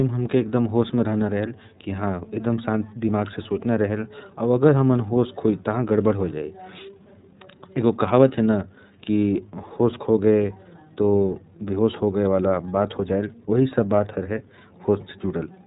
आदमी को एकदम होश में रहना पड़ता है, शांत दिमाग से सोचकर काम करना चाहिए, और होश में रहना चाहिए। जोश में होश नहीं खोना चाहिए।